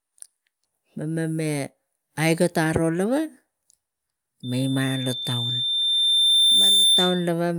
mena meh aigot lava meh inmaneng lo tova lo tova mema